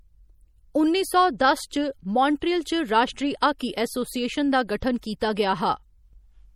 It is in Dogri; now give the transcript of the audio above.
उन्नी सौ दस च, मान्ट्रियल च राश्ट्री हाकी एसोसिएशन दा गठन कीता गेआ हा।